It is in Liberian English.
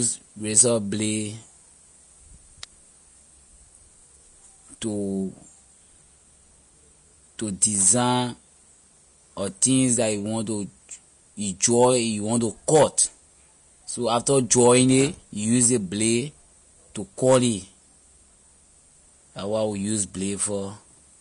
razor blade to to design a things that you want to you draw you want to cut so after drawing it you use ley blade to cut ley. la wah we use blade for